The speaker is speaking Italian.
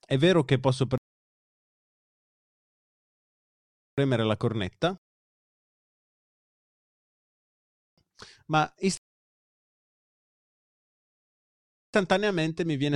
è vero che posso premere la cornetta, ma istantaneamente mi viene